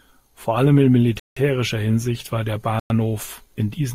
Vor allem in militärischer Hinsicht war der Bahnhof in diesen